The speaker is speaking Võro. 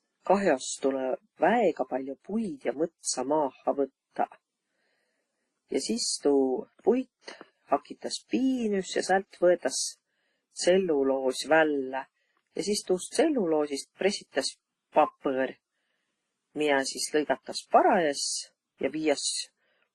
kah'os tulõ väega pall'o puid ja mõtsa maaha võttaq. Ja sis tuu puit hakitas piinüs ja säält võetas tselluloos vällä. Ja sis tuust tselluloosist pressitäs papõr, miä sis lõigatas parajas ja viiäs